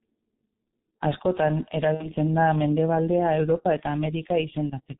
Askotan, erabiltzen da mendebaldea Europa eta Amerika izendatzeko.